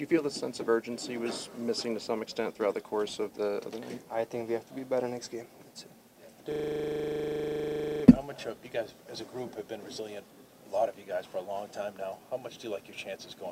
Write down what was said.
you feel the sense of urgency was missing to some extent throughout the course of the, of the night? I think we have to be better next game. That's it. Dave, how much of you guys as a group have been resilient? A lot of you guys for a long time now. How much do you like your chances going